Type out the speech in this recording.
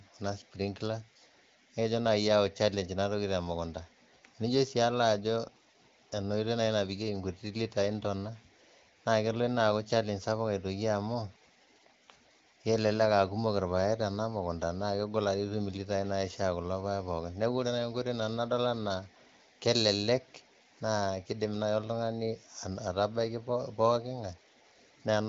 ena sprinkler naa keitoki nai ayau challenge naa iatoki te mukunta, nijo sii alo ajo ena oitoi naa napikeki litai intona naa kelo ina aaku challenge sapuk aitoki amuu kelelek aakumok ilpayek tana mukunta naa kegol ake piitum litaii naishaa kulo ilpayek pookin naa ore tenadol enaa kelelek naa keidim nai oltungani atabaki pooki ing'ae naa